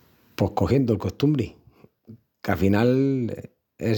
Pos cogiendu’l costumbri, qu’afinal es